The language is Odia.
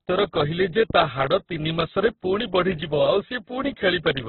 ଡାକ୍ତର କହିଲେ ଯେ ତା' ହାଡ଼ ୩ ମାସରେ ପୁଣି ବଢ଼ିଯିବ ଆଉ ସିଏ ପୁଣି ଖେଳିପାରିବ